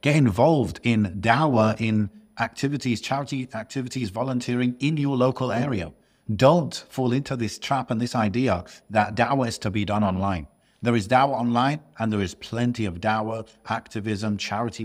Get involved in dawah, in activities, charity activities, volunteering in your local area. Don't fall into this trap and this idea that dawah is to be done online. There is dawah online and there is plenty of dawah, activism, charity